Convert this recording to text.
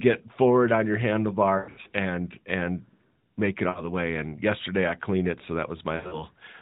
get forward on your handlebars, and and make it the way. And yesterday I cleaned it, so that was my little